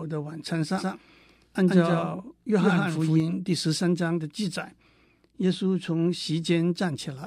的晚餐上，按照《约翰福音》第十三章的记载，耶稣从席间站起来，